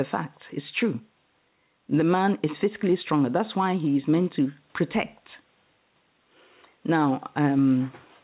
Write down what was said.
a fact. It's true. The man is physically stronger. That's why he is meant to protect now, um,